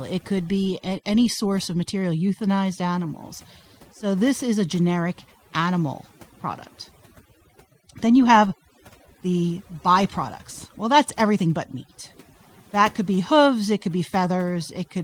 it could be a- any source of material, euthanized animals. So this is a generic animal product. Then you have the byproducts. Well, that's everything but meat. That could be hooves, it could be feathers, it could